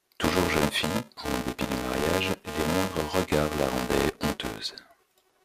Toujours jeune fille, en dépit du mariage, les moindres regards la rendaient honteuse.